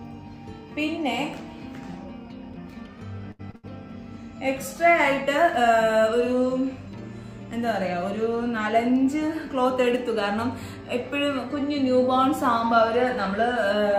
പിന്നെ എക്സ്ട്രാ ആയിട്ട് ഒരു എന്താ പറയുക ഒരു നാലഞ്ച് ക്ലോത്ത് എടുത്തു കാരണം എപ്പോഴും കുഞ്ഞു ന്യൂ ബോൺസ് ആകുമ്പോൾ അവർ നമ്മൾ